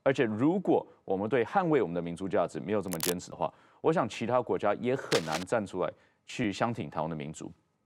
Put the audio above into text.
而且如果我们对捍卫我们的民族价值没有这么坚持的话，我想其他国家也很难站出来去相挺台湾的民族。